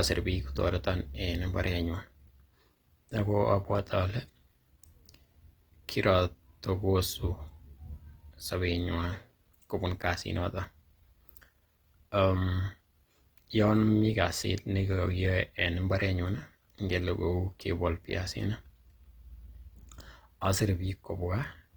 biik kotoreton en mbarenyuna ago obwote ole kirotogosu sobenywan kobun kasinoto. Yon mi kasit ne kokiyoe en mbarenyun ii, ngele kou kebol biasinik asire biik kobwa